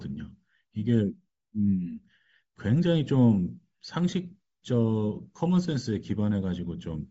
보거든요. 이게 음, 굉장히 좀 상식적 커먼센스에 기반해 가지고 좀